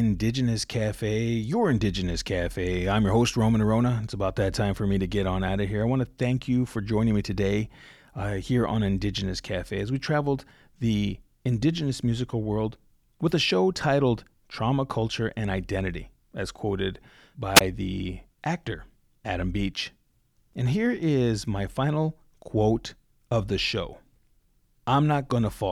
Indigenous Cafe, your Indigenous Cafe. I'm your host, Roman Orona. It's about that time for me to get on out of here. I want to thank you for joining me today uh, here on Indigenous Cafe as we traveled the Indigenous musical world with a show titled Trauma, Culture, and Identity, as quoted by the actor Adam Beach. And here is my final quote of the show I'm not going to fall.